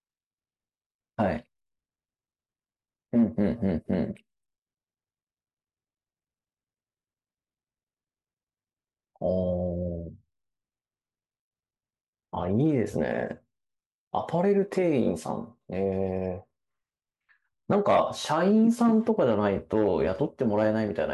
はい。うん、うん、うん、うん。おー。あ、いいですね。アパレル店員さん。ええ。なんか、社員さんとかじゃないと雇ってもらえないみたいな